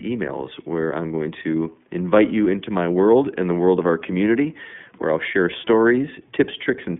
emails where I'm going to invite you into my world and the world of our community, where I'll share stories, tips, tricks, and